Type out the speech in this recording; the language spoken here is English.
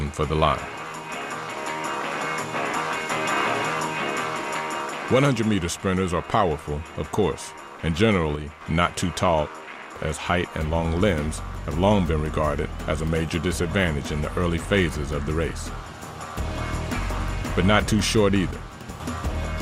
for the line. 100 meter sprinters are powerful, of course, and generally not too tall as height and long limbs have long been regarded as a major disadvantage in the early phases of the race. But not too short either,